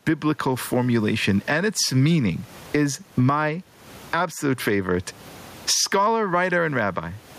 biblical formulation and its meaning is my absolute favorite scholar, writer, and rabbi.